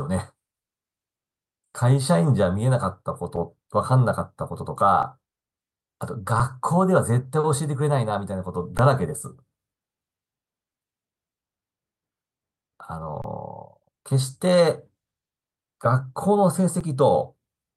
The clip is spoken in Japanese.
よね。会社員じゃ見えなかったこと、わかんなかったこととか、あと学校では絶対教えてくれないなみたいなことだらけです。あのー決して学校の成績と